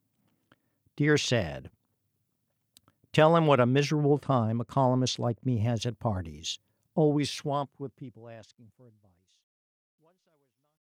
Dear Sad, Tell him what a miserable time a columnist like me has at parties, always swamped with people asking for advice. Once I was knocked